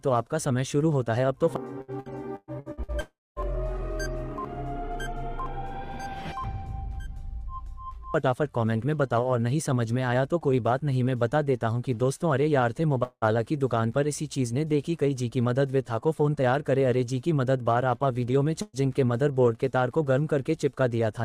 तो आपका समय शुरू होता है अब तो फटाफट कमेंट में बताओ और नहीं समझ में आया तो कोई बात नहीं मैं बता देता हूँ कि दोस्तों अरे यार थे मोबाइल आला की दुकान पर इसी चीज़ ने देखी कई जी की मदद वे था को फ़ोन तैयार करे अरे जी की मदद बार आपा वीडियो में चार्जिंग के मदर बोर्ड के तार को गर्म करके चिपका दिया था